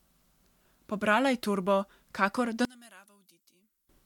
Pobrala je torbo, kakor da namerava oditi.